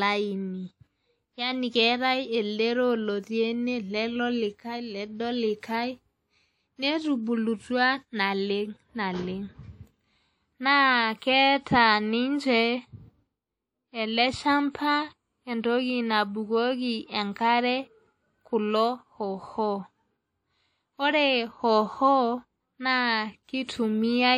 tolaini yaani keetae Lele olikae lede olikae netubulutua naleng naleng naa keeta ninche ele shamba etoki nabukoki enkare kulo hoho ore hoho naa kitumiae